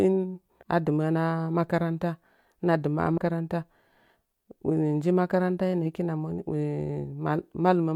a dɨməə a makaranta hɨna dɨməə a makaranta nji makarantaine hɨkina monə malɨmə